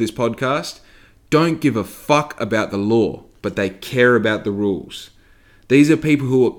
this podcast, don't give a fuck about the law, but they care about the rules. These are people who are